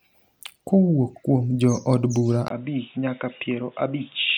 kowuok kuom jo od bura abich nyaka piero abich